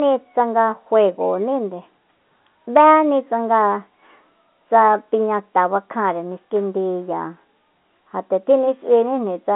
tsanga juegoní b'éni tsanga tsa piñata bakjanre niskindiya ja nde tjinis'uininde tsa